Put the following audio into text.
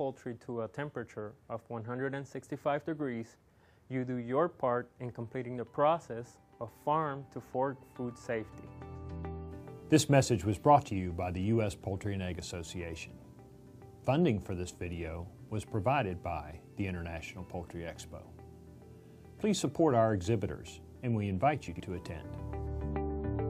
poultry to a temperature of 165 degrees, you do your part in completing the process of farm to fork food safety. This message was brought to you by the U.S. Poultry and Egg Association. Funding for this video was provided by the International Poultry Expo. Please support our exhibitors, and we invite you to attend.